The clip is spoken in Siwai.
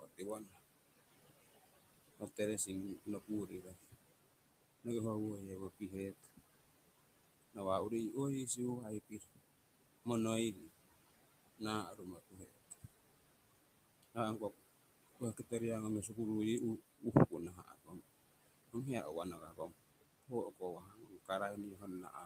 ho tiwonang ho teresing nopuri roki. Roki ho wo yewo pihetong nawa' urii yii siuwai piro monoiro nahrumotuhetong. Nawa' ong kokoh kitoriya ngung ongi sukuru yii uuhku nahahkong ong hiya uwanakakong ho ukowahung, karaingii yii honna aakaku